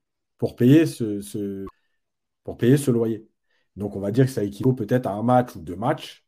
pour payer ce, pour payer ce loyer. Donc, on va dire que ça équivaut peut-être à un match ou deux matchs